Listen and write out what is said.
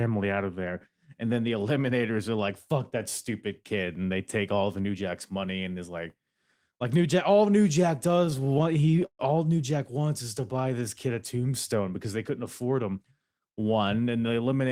family out of there and then the eliminators are like fuck that stupid kid and they take all the new jack's money and is like like new jack all new jack does what he all new jack wants is to buy this kid a tombstone because they couldn't afford him one and the eliminators